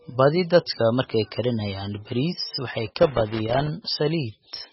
badhi dadka markay karinayaan baris waxaay kabadhoyaan saliid